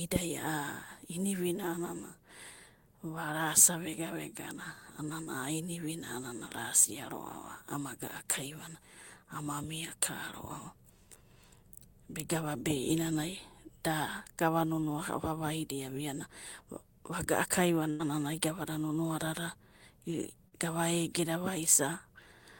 aa inivina a'anana varasa vega vegana a'anana a'a inivina arasia'roava ama ga aa kaivanai ama mia akaroava, be gavabe da i'inanai da gava nonoadada gava egeda va'is'a